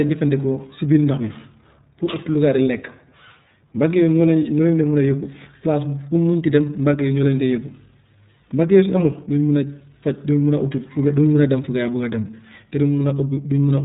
yi di jëfandikoo si bir ndox mi pour ut lu gaa yi di lekk. Mbagg yooyu noonu lañuy noonu la leen mën a yóbbu fu place fu mu mun ti dem mbagg yooyu ñoo lee dee yóbbu. Mbagg yooyu su amut du ñu mun a faj du ñu mun a uti du ñu mun a dem fu gaa yi bugg a dem te duñ mun a uti duñ mun a